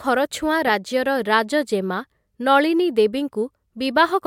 ଖରଛୁଆଁ ରାଜ୍ୟର ରାଜଜେମା ନଳିନୀ ଦେବୀଙ୍କୁ ବିବାହ